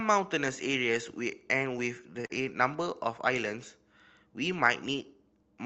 mountainous areas with and with the number of islands we might need